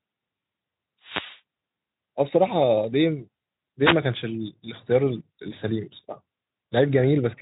اه بصراحه ديم ديم ما كانش ال- الاختيار ال- السليم بصراحه لعيب جميل بس كان